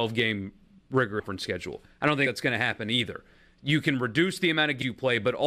game rigorous conference schedule? I don't think that's going to happen either. You can reduce the amount of you play, but